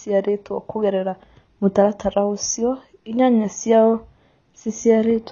ciciarĩtwo kũgerera mũtaratara ũcio, inyanya ciacio ciciarĩtwo